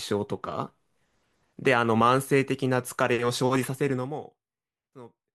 症とか、であの慢性的な疲れを生じさせるのも、その